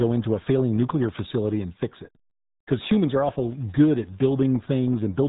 go into a failing nuclear facility and fix it. Because humans are awful good at building things and